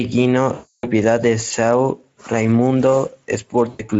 Benigno propiedad de São Raimundo Esporte